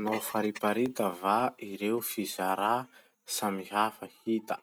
Azonao fariparita va ireo fizarà samihafa hita